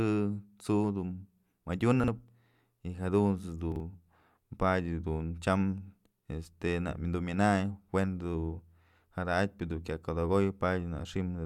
t'su dun adyunëp y jadunt's du padyë dun chyam este nak du myënayn we'en du jada'atpë du kya kudëkoy padye nak xi'im